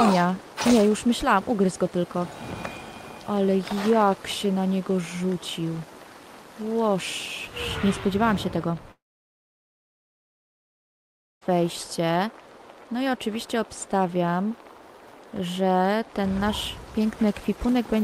konia! Nie, już myślałam, ugryzł go tylko. Ale jak się na niego rzucił. Łoż, nie spodziewałam się tego. wejście. No i oczywiście obstawiam, że ten nasz piękny kwipunek będzie